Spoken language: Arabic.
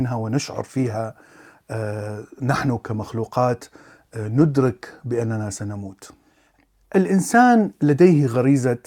منها ونشعر فيها آه، نحن كمخلوقات آه، ندرك باننا سنموت. الانسان لديه غريزه